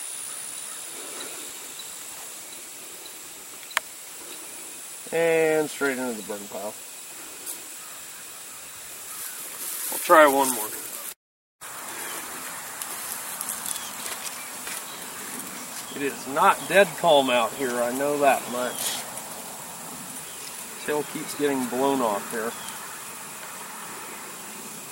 garden pile. I'll try one more. It is not dead calm out here, I know that much. Tail keeps getting blown off here.